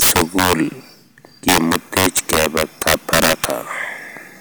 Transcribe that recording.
sukul kimutech kepe kabaraka